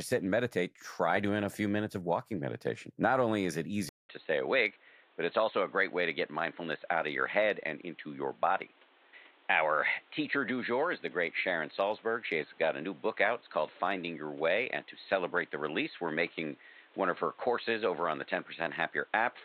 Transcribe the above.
sit and meditate, try doing a few minutes of walking meditation. Not only is it easier to stay awake, but it's also a great way to get mindfulness out of your head and into your body. Our teacher du jour is the great Sharon Salzberg. She has got a new book out. It's called Finding Your Way. And to celebrate the release, we're making one of her courses over on the 10% Happier app,